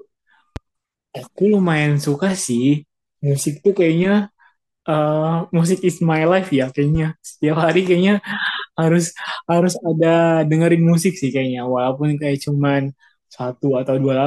Aku lumayan suka sih musik tuh kayaknya eh, musik is my life ya kayaknya. Setiap hari kayaknya harus harus ada dengerin musik sih kayaknya walaupun kayak cuman satu atau dua